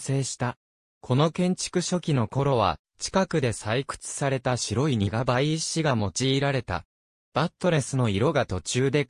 成した。この建築初期の頃は、近くで採掘された白い苦イ石が用いられた。バットレスの色が途中で